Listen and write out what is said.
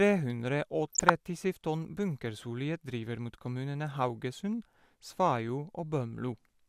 337 tonn bunkersolje driver mot kommunene Haugesund, Sveio og Bømlo.